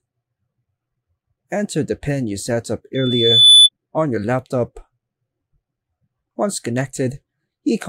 Enter the pin you set up earlier on your laptop. Once connected, you